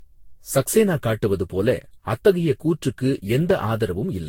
சக்சேனா காட்டுவது போல, அத்தகைய கூற்றுக்கு எந்த ஆதரவும்